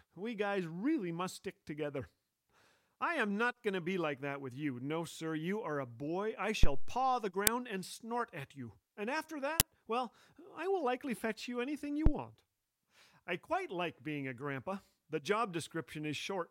We guys really must stick together. I am not going to be like that with you. No, sir, you are a boy. I shall paw the ground and snort at you. And after that, well, I will likely fetch you anything you want. I quite like being a grandpa. The job description is short